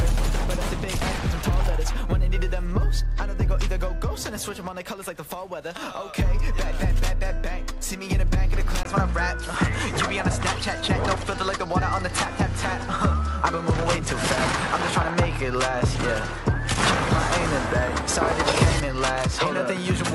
better But that's a big ass with some tall letters When they needed them most I know they gon' either go ghost And then switch them on their colors like the fall weather Okay, bad, bad, bad, bad, bad See me in the back of the class when I rap uh, You be on a Snapchat chat No filter like the water on the tap tap tap uh, I've been moving way too fast I'm just trying to make it last, yeah Checking my aim back Sorry that you came in last Ain't nothing usual